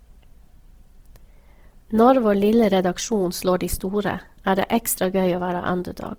Når vår lille redaksjon slår de store, er det ekstra gøy å være underdog.